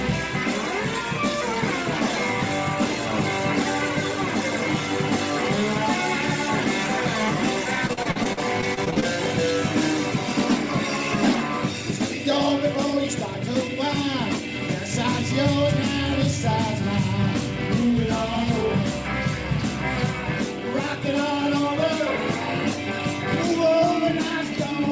your